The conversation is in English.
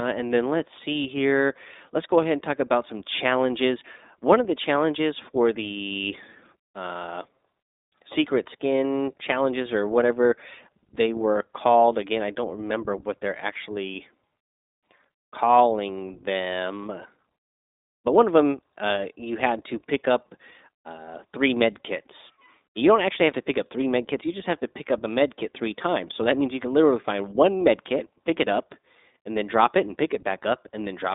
and then let's see here. Let's go ahead and talk about some challenges. One of the challenges for the uh, secret skin challenges or whatever they were called. Again, I don't remember what they're actually calling them. But one of them, uh, you had to pick up uh, three med kits. You don't actually have to pick up three med kits. You just have to pick up a med kit three times. So that means you can literally find one med kit, pick it up, and then drop it and pick it back up and then drop